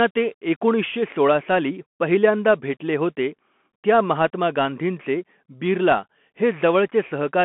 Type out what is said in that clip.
ते एकोणीसशे सोळा साली पहिल्यांदा भेटले होते त्या महात्मा गांधींचे, बिर्ला हे जवळचे सहकारी